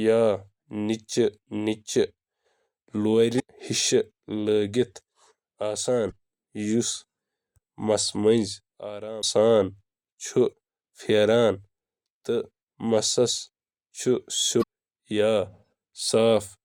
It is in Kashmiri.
استعمال یِوان